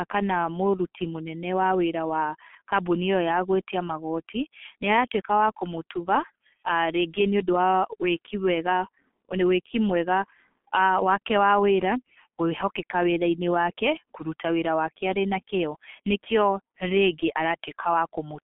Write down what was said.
kana mũruti mũnene wa wĩra wa kambuni ĩo ya gwĩtia magoti. Nĩ aratwĩka wa kũmũtuga, rĩngĩ nĩ ũndũ wa wĩkĩ wega, wĩki mwega wake wa wĩra, kwĩhokeka wĩra-inĩ wake, kũruta wĩra wake arĩ na kĩo, nĩkĩo rĩngĩ aratwĩka wa kũmũtuga.